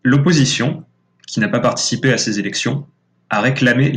L'opposition, qui n'a pas participé à ces élections, a réclame